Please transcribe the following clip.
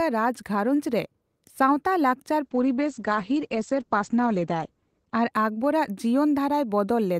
ᱨᱟᱡᱽ ᱜᱷᱟᱨᱚᱧᱡ ᱨᱮ ᱥᱟᱸᱣᱛᱟᱼᱞᱟᱠᱪᱟᱨ ᱯᱩᱨᱤᱵᱮᱥ ᱜᱟᱹᱦᱤᱨ ᱮᱥᱮᱨ ᱯᱟᱥᱱᱟᱣ ᱞᱮᱫᱟᱭ ᱟᱨ ᱟᱠᱵᱚᱨ ᱟᱜ ᱡᱤᱭᱚᱱ ᱫᱷᱟᱨᱟᱭ ᱵᱚᱫᱚᱞ